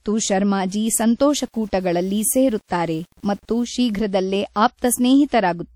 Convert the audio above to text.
ಶರ್ಮಾಜಿ ಸಂತೋಷಕೂಟಗಳಲ್ಲಿ ಸೇರುತ್ತಾರೆ ಮತ್ತು ಶೀಘ್ರದಲ್ಲೇ ಆಪ್ತ ಸ್ನೇಹಿತರಾಗುತ್ತಾರೆ.